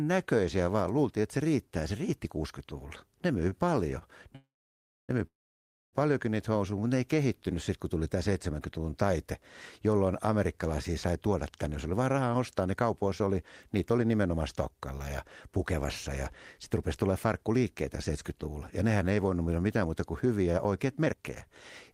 näköisiä vaan. Luultiin, että se riittää. Se riitti 60-luvulla. Ne myi paljon. Ne myi paljonkin niitä housuja, mutta ne ei kehittynyt sitten, kun tuli tämä 70-luvun taite, jolloin amerikkalaisia sai tuoda tänne. Se oli vaan rahaa ostaa, ne kaupoissa oli, niitä oli nimenomaan Stokkalla ja Pukevassa ja sitten rupesi tulee farkkuliikkeitä 70-luvulla. Ja nehän ei voinut myydä mitään muuta kuin hyviä ja oikeat merkkejä.